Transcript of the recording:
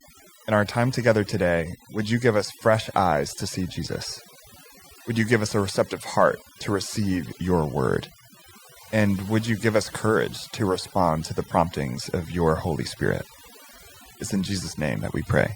In our time together today, would you give us fresh eyes to see Jesus? Would you give us a receptive heart to receive your word? And would you give us courage to respond to the promptings of your Holy Spirit? It's in Jesus' name that we pray.